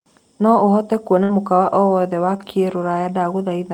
no hote kũona mũkawa o wothe wa kiruraya ndagũthaĩtha